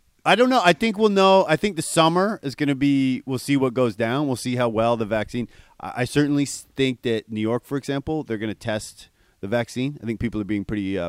I don't know. I think we'll know. I think the summer is going to be. We'll see what goes down. We'll see how well the vaccine. I, I certainly think that New York, for example, they're going to test the vaccine. I think people are being pretty uh,